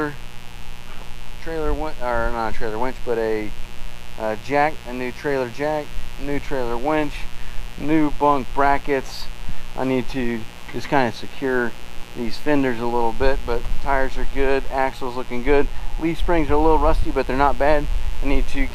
trailer or not a trailer winch, but a, a jack, a new trailer jack, new trailer winch, new bunk brackets. I need to just kind of secure these fenders a little bit, but tires are good, axles looking good. Leaf springs are a little rusty, but they're not bad. I need to